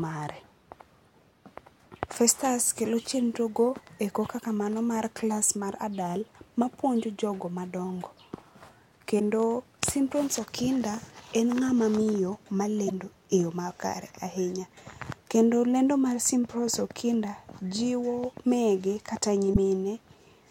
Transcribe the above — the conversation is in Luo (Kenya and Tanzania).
mare. Festus kelo chenrogo e koka kamano mar klas mar adult ma puonjo jogo madongo. Kendo Symprose Okinda en ng'ama miyo malendo e yo makare ahinya. Kendo lendo mar Symprose Okinda jiwo mege kata nyimine